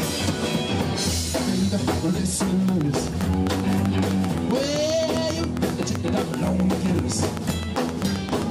listeners. Well, you better take it out alone to get